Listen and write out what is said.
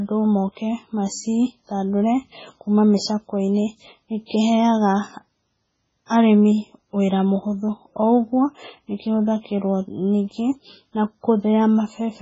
andũ moke macithandũre kuma mĩcakwe-inĩ. Nĩkĩheaga arĩmi wĩra mũhũthũ, o ũguo, nĩkĩ hũthagĩrwo ningĩ na gũthĩa mabebe,